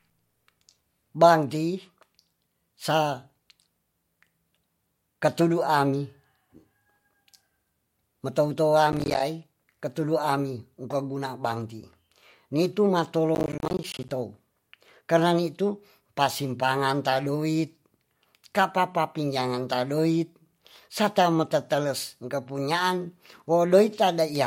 Bang ti'i sa katudua'ni matoutoan ya'e katulu a'mi muka guna bangti'i ne'tu matorong natorong sitou karna ni'tu pasimpangan ta doid ka'papa pinjangan ta doid sata metatalos kepunya'an wodoid ta'da